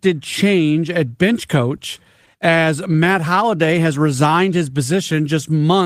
change at bench coach as Matt Holliday has resigned his position just months